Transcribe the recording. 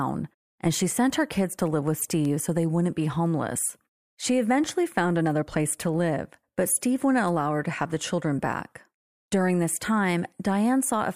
down, and she sent her kids to live with Steve so they wouldn't be homeless. She eventually found another place to live, but Steve wouldn't allow her to have the children back. During this time, Diane saw